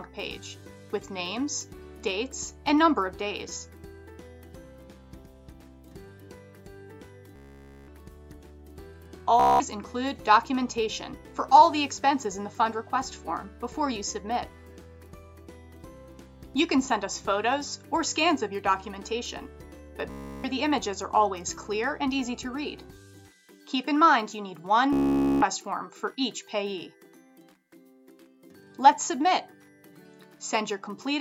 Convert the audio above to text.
page with names, dates, and number of days. Always include documentation for all the expenses in the fund request form before you submit. You can send us photos or scans of your documentation, but the images are always clear and easy to read. Keep in mind you need one request form for each payee. Let's submit. Send your completed